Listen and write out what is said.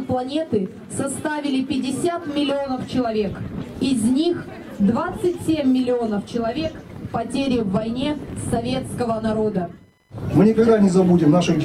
планеты составили 50 миллионов человек. Из них 27 миллионов человек потери в войне советского народа. Мы никогда не забудем наших